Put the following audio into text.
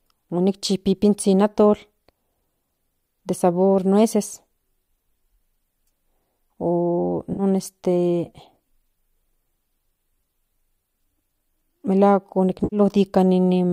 onicchi pipinzin atol de sabor nueces o non este melahuac unic nelo ican inin